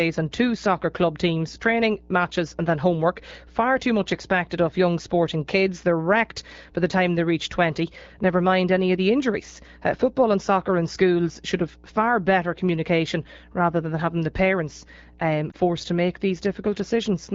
plays in two soccer club teams, training, matches, and then homework. Far too much expected of young sporting kids. They're wrecked by the time they reach 20, never mind any of the injuries. Uh, football and soccer in schools should have far better communication rather than having the parents um, forced to make these difficult decisions. And